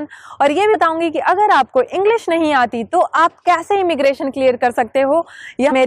और ये भी बताऊंगी कि अगर आपको इंग्लिश नहीं आती तो आप कैसे इमिग्रेशन क्लियर कर सकते हो यहाँ अमेरिका